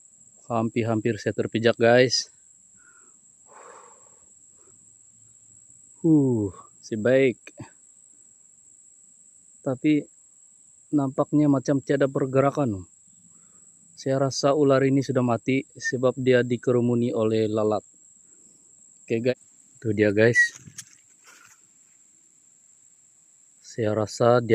Hampir-hampir saya terpijak guys. Uh, si baik. Tapi nampaknya macam tiada pergerakan. Saya rasa ular ini sudah mati sebab dia dikerumuni oleh lalat. Oke guys, itu dia guys. Saya rasa dia